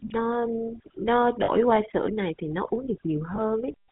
nó nó đổi qua sữa này thì nó uống được nhiều hơn ấy